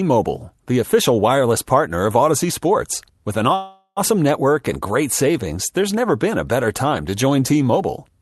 Mobile, the official wireless partner of Audacy Sports. With an awesome network and great savings, there's never been a better time to join T Mobile.